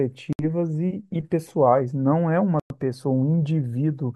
coletivas e, e pessoais. Não é uma pessoa, um indivíduo